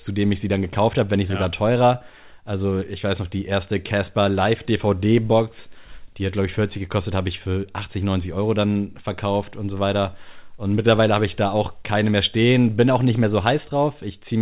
zu dem ich sie dann gekauft habe, wenn nicht sogar ja. teurer. Also ich weiß noch, die erste Casper Live-DVD-Box, die hat, glaube ich, 40 gekostet, habe ich für 80, 90 Euro dann verkauft und so weiter. Und mittlerweile habe ich da auch keine mehr stehen, bin auch nicht mehr so heiß drauf. Ich ziehe